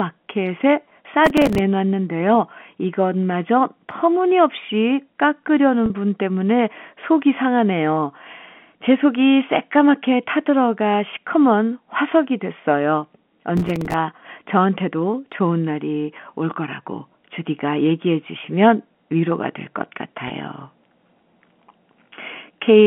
중고마켓에 싸게 내놨는데요. 이것마저 터무니없이 깎으려는 분 때문에 속이 상하네요. 제 속이 새까맣게 타들어가 시커먼 화석이 됐어요. 언젠가 저한테도 좋은 날이 올 거라고 주디가 얘기해 주시면 위로가 될 것 같아요.